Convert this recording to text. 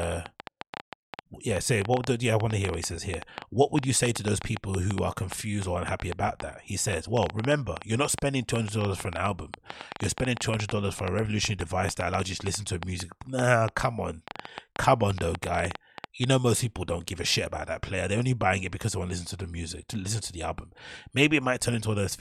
yeah, say what do yeah, I want to hear what he says here. What would you say to those people who are confused or unhappy about that? He says, Well, remember, you're not spending two hundred dollars for an album. You're spending two hundred dollars for a revolutionary device that allows you to listen to music. Nah, come on. Come on though, guy. You know most people don't give a shit about that player. They're only buying it because they want to listen to the music, to listen to the album. Maybe it might turn into one of those